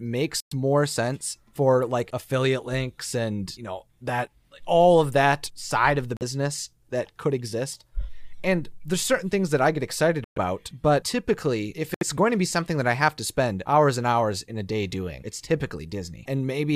makes more sense for like affiliate links and, you know, that all of that side of the business that could exist? And there's certain things that I get excited about, but typically, if it's going to be something that I have to spend hours and hours in a day doing, it's typically Disney. And maybe